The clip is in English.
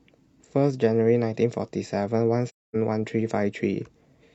First January nineteen forty seven one seven one three five three